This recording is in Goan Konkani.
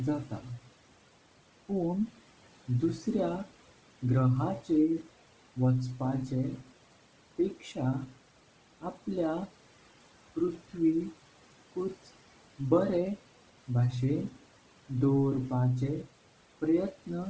जाता। पण दुसऱ्या गृहाचेर वुचपाचे पेक्षा अपल्या पृथ्वी काही बरे बाशेण दोरपाचे प्रयत्न